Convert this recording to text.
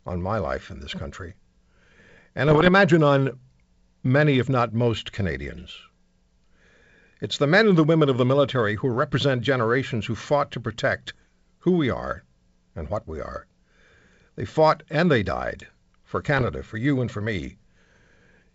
on my life in this country, and I would imagine on many, if not most, Canadians. It's the men and the women of the military who represent generations who fought to protect who we are and what we are. They fought and they died for Canada, for you and for me.